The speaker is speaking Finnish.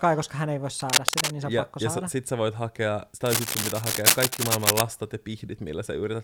kai, koska hän ei voi saada sitä, niin se on ja, pakko ja saada. Ja sit sä voit hakea, tai sit sun pitää hakea kaikki maailman lastat ja pihdit, millä sä yrität